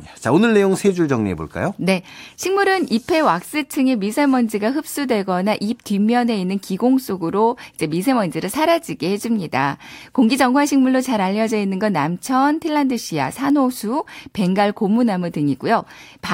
자, 오늘 내용 세 줄 정리해 볼까요? 네. 식물은 잎의 왁스층에 미세먼지가 흡수되거나 잎 뒷면에 있는 기공 속으로 이제 미세먼지를 사라지게 해 줍니다. 공기 정화 식물로 잘 알려져 있는 건 남천, 틸란드시아, 산호수, 벵갈 고무나무 등이고요.